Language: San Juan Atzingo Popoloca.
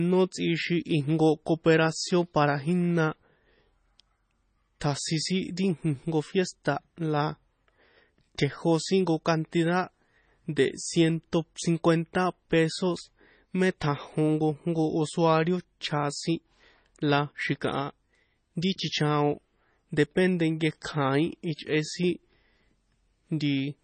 tsꞌixin ijnko coperacion para jína tjasin sin ri ijnko fiesta la tjejó sin jnko cantidad de ciento cincuenta pesos mé tjajon jnkojnko usurio chjasin la xi̱kaha ri chcichaon depende nkekjai̱n ichꞌe sin nti